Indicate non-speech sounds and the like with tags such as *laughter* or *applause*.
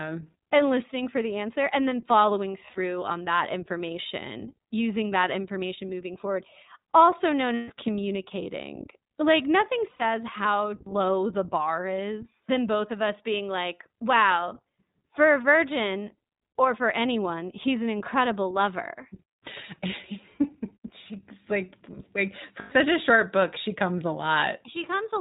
and listening for the answer and then following through on that information using that information moving forward, also known communicating. Like, nothing says how low the bar is than both of us being like, wow, for a virgin or for anyone, he's an incredible lover. *laughs* she's like like for such a short book she comes a lot she comes a